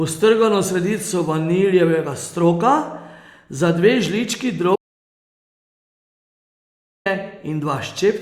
postrgano sredico vaniljevega stroka, za dve žlički drobno lupine in dva ščepca